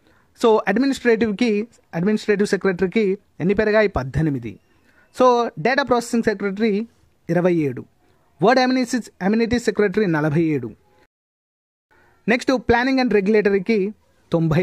so అడ్మినిస్ట్రేటివ్కి administrative సెక్రటరీకి ఎన్ని పెరిగాయి పద్దెనిమిది సో డేటా ప్రాసెసింగ్ సెక్రటరీ ఇరవై ఏడు వర్డ్ అమ్యూనిటీస్ అమ్యూనిటీ సెక్రటరీ నలభై ఏడు నెక్స్ట్ ప్లానింగ్ అండ్ రెగ్యులేటరీకి తొంభై